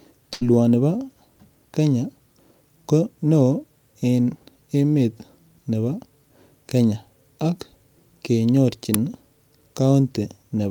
tulwoni bo Kenya koneoo eng' emet nebo Kenya ak kenyorjin county nebo